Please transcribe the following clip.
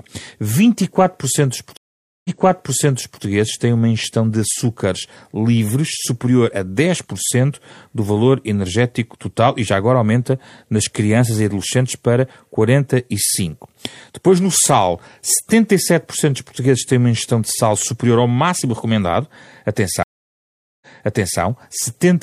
24% dos portugueses têm uma ingestão de açúcares livres superior a 10% do valor energético total e já agora aumenta nas crianças e adolescentes para 45%. Depois, no sal, 77% dos portugueses têm uma ingestão de sal superior ao máximo recomendado. Atenção,